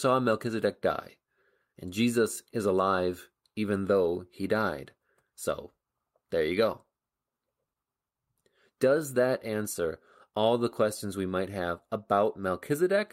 saw Melchizedek die, and Jesus is alive even though he died. So, there you go. Does that answer all the questions we might have about Melchizedek?